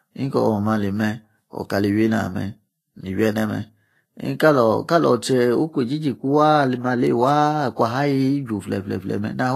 ikoor omome’ ali me’ awo ki liweinoor ame hi iwi ene me kaloor kaloor atcha oku eijiji iku waa ali ma leiyi waa aya yeiyei ju fle fle fle me’ na yo